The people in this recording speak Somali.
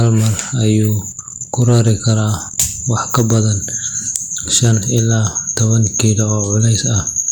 mar ayuu ku rari karaa wax ka badan shan illaa toban kiilo oo culeys ah,